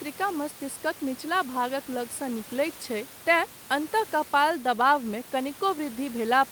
तन्त्रिका मस्तिष्कक निचला भागक लगसँ निकलैत छै, तेँ अन्तःकपाल दबावमे कनिको वृद्धि भेला